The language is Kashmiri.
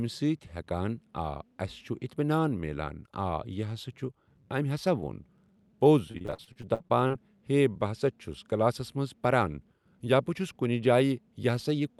امہِ سۭتۍ ہٮ۪کان آ اسہِ چھُ اطمنان مِلان آ یہِ ہسا چھُ أمۍ ہسا وون پوٚز یا سُہ چھُ دپان ہے بہٕ ہسا چھُس کلاسس منٛز پران یا بہٕ چھُس کُنہِ جایہِ یہِ ہسا یہِ